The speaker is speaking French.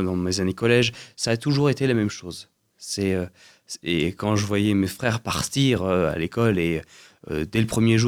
dans mes années collège, ça a toujours été la même chose. C'est et quand je voyais mes frères partir à l'école et dès le premier